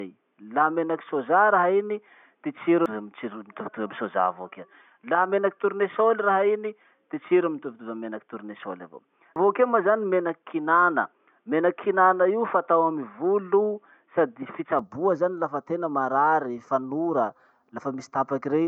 zay. Laha menaky soja raha iny, ty tsirony mitovitovy amy tsirony mitovitovy amy soja avao kea. Laha menaky tournessol raha iny, ty tsirony mitovitovy amy menaky tournessol avao. avao kea moa zany menaky kinagna. Menaky kinagna io fatao amy volo sady fitsaboa zany lafa tena marary, fanora, lafa misy tapaky rey,